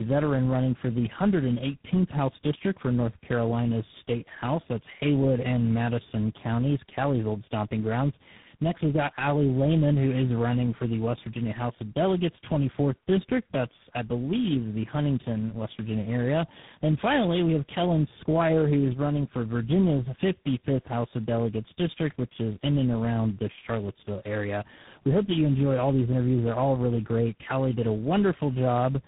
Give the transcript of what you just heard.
veteran running for the 118th House District for North Carolina's State House. That's Haywood and Madison counties, Callie's old stomping grounds. Next, we've got Ali Lehman, who is running for the West Virginia House of Delegates 24th District. That's, I believe, the Huntington, West Virginia area. And finally, we have Kellen Squire, who is running for Virginia's 55th House of Delegates District, which is in and around the Charlottesville area. We hope that you enjoy enjoy all these interviews. They're all really great. Callie did a wonderful job,